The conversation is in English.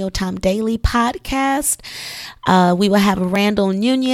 Time Daily podcast. Uh, we will have Randall Nunez